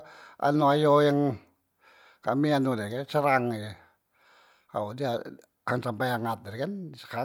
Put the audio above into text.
anu ayo yang kami anu day e serang ye, ao da sampai angat tadi kan seghang